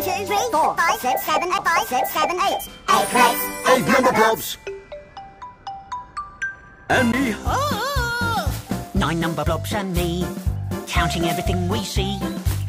three, four, five, six, seven, eight. Eight plates. Eight, eight number blobs. And me. Oh. Nine number blobs and me. Counting everything we see.